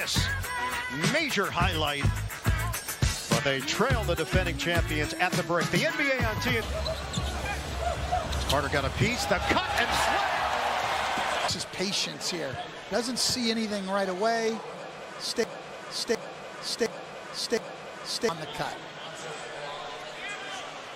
this major highlight they trail the defending champions at the break. The NBA on TNT. Carter got a piece, the cut and slam. This is patience here. Doesn't see anything right away, stays on the cut.